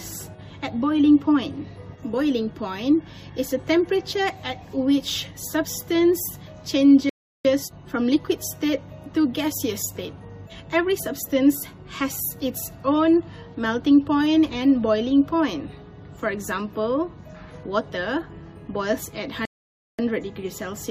at boiling point. Boiling point is the temperature at which substance changes from liquid state to gaseous state. Every substance has its own melting point and boiling point. For example, water boils at 100 degrees